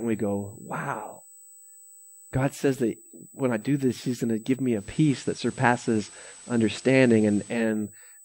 and we go, wow. God says that when I do this, He's going to give me a peace that surpasses understanding. And, and